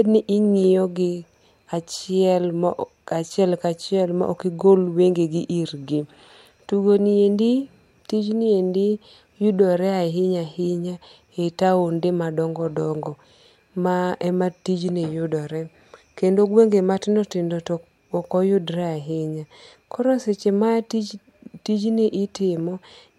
ni ingi'yogi achiel ma achiel kachiel ma ok igol wenge'gi irgi. Tugoniendi tijniendi yudore ahinya ahinya e taonde madongo' gongo' ma ema tijni yudore kendo guenge' matindo tindo to okoyudre ahinya koro seche ma tij tijni itimo